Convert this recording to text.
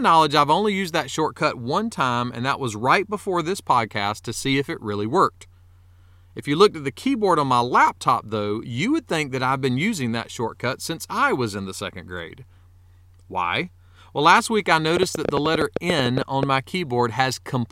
knowledge, I've only used that shortcut one time, and that was right before this podcast to see if it really worked. If you looked at the keyboard on my laptop, though, you would think that I've been using that shortcut since I was in the second grade. Why? Well, last week I noticed that the letter N on my keyboard has